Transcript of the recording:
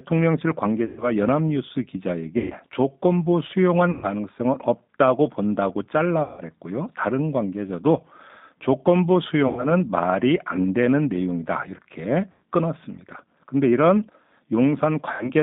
대통령실 관계자가 연합뉴스 기자에게 조건부 수용한 가능성은 없다고 본다고 잘라 말했고요. 다른 관계자도 조건부 수용하는 말이 안 되는 내용이다. 이렇게 끊었습니다. 근데 이런 용산 관계자